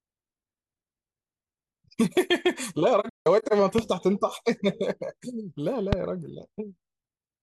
لا يا راجل لو انت ما تفتح تنطح لا لا يا راجل لا